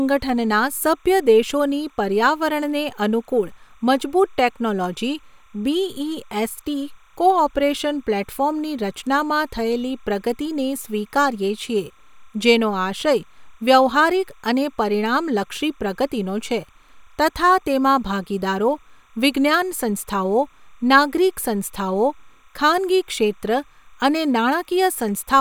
સંગઠનના સભ્ય દેશોની પર્યાવરણને અનુકૂળ મજબૂત ટેક્નોલોજી બીઈએસટી કોઓપરેશન પ્લેટફોર્મની રચનામાં થયેલી પ્રગતિને સ્વીકારીએ છીએ, જેનો આશય વ્યવહારિક અને પરિણામલક્ષી પ્રગતિનો છે તથા તેમાં ભાગીદારો, વિજ્ઞાન સંસ્થાઓ, નાગરિક સંસ્થાઓ, ખાનગી ક્ષેત્ર અને નાણાકીય સંસ્થાઓ